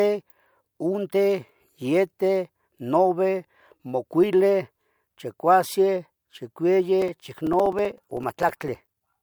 Unteh, yeteh, nove, macuilieh, chicuaseh, chicueyeh, chicnaveh o mahtlactleh.